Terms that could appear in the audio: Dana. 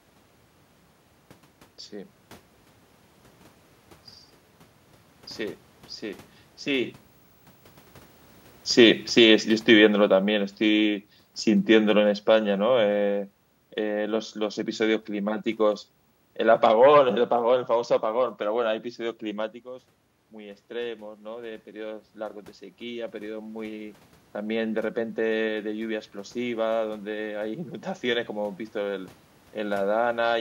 sí. Sí, sí, sí. Sí, sí, es- yo estoy viéndolo también, estoy sintiéndolo en España, ¿no? Eh, eh, los, los episodios climáticos, el apagón, el apagón, el famoso apagón, pero bueno, hay episodios climáticos muy extremos, ¿no? De periodos largos de sequía, periodos muy también de repente de lluvia explosiva, donde hay inundaciones, como hemos visto el- en la Dana